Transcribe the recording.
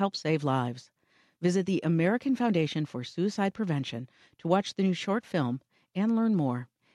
help save lives. Visit the American Foundation for Suicide Prevention to watch the new short film and learn more